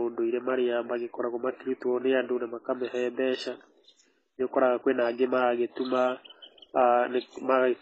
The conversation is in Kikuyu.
ũndũire marĩa magĩkoragwo makĩrutwo nĩ andũ na makĩmehe mbeca, nĩ ũkoraga kwĩna angĩ maragĩtuma aah nĩ maragĩtuma